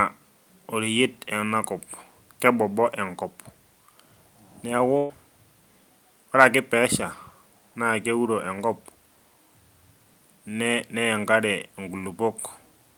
oreyiet ena kop. kebobo ena kop. ore ake pee esha naa keuro enkop, neya enkare nkulupuok.